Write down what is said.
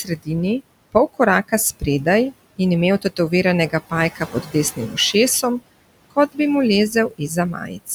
sredini, pol koraka spredaj in imel tetoviranega pajka pod desnim ušesom, kot bi mu lezel izza majice.